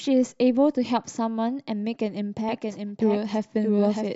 she is able to help someone and make an impact it would have been worth